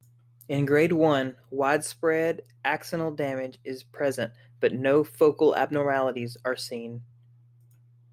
In Grade One, widespread axonal damage is present but no focal abnormalities are seen.